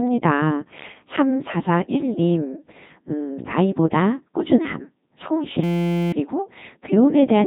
합니다. 3441님, 음, 나이보다 꾸준함, 성실함, 그리고 배움에 대한